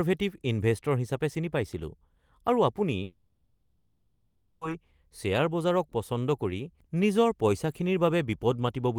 investor হিচাপে চিনি পাইছিলোঁ আৰু আপুনি শ্বেয়াৰ বজাৰক পচন্দ কৰি নিজৰ পইচাখিনিৰ বাবে বিপদ মাতিব